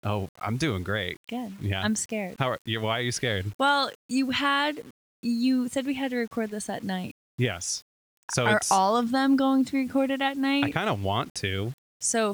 Oh, I'm doing great. Good. Yeah. I'm scared. How are you? Why are you scared? Well, you had, you said we had to record this at night. Yes. So are it's, all of them going to be recorded at night? I kind of want to. So